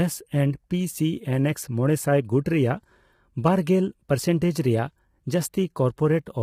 S and P C N X ᱢᱚᱲᱮᱥᱟᱭ ᱜᱩᱴ ᱨᱮᱭᱟᱜ ᱵᱟᱨᱜᱮᱞ ᱯᱟᱨᱥᱮᱱᱴᱮᱡᱽ ᱨᱮᱭᱟᱜ ᱡᱟᱹᱥᱛᱤ ᱠᱚᱨᱯᱚᱨᱮᱴ